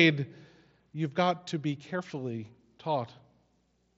You've got to be carefully taught.